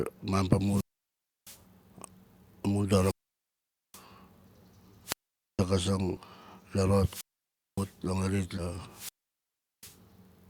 mam mun zangazeng la rot langarit la-